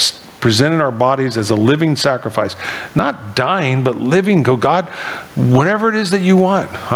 presenting our bodies as a living sacrifice. Not dying, but living. Go, God, whatever it is that you want,